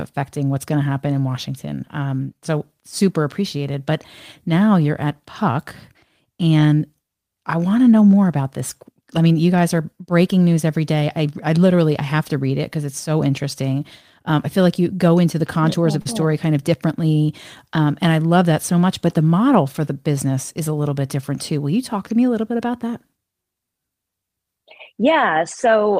affecting what's going to happen in Washington. Um, so super appreciated. But now you're at Puck, and I want to know more about this. I mean, you guys are breaking news every day. I, I literally I have to read it because it's so interesting. Um, I feel like you go into the contours of a story kind of differently, um, and I love that so much. But the model for the business is a little bit different too. Will you talk to me a little bit about that? Yeah, so